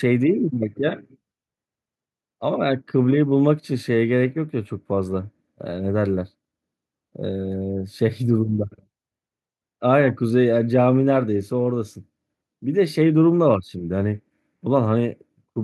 şey değil mi demek ya? Ama yani kıbleyi bulmak için şeye gerek yok ya çok fazla. Ee, ne derler? Ee, şey durumda. Aynen kuzey yani cami neredeyse oradasın. Bir de şey durumda var şimdi hani ulan hani